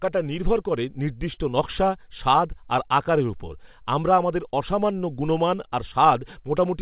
টাকাটা নির্ভর করে নির্দিষ্ট নকশা, স্বাদ আর আকারের ওপর। আমরা আমাদের অসামান্য গুণমান আর স্বাদ মোটামুটি